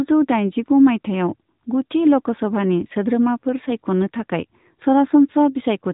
दाइजिगु माइथायाव, गुथि ल'कसभानि सोद्रोमाफोर सायख'नो थाखाय सरासनस्रा बिसायख'थि